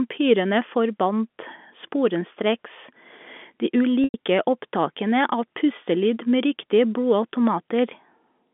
Vampyrene forbant sporenstreks de ulike opptakene av pustelyd med riktige blodautomater.